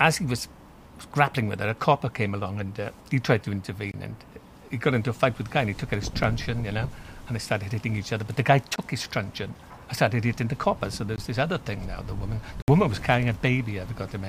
as he was grappling with her, a copper came along and uh, he tried to intervene and he got into a fight with the guy and he took out his truncheon, you know, and they started hitting each other. But the guy took his truncheon I started hitting the copper. So there's this other thing now. The woman, the woman was carrying a baby. I forgot to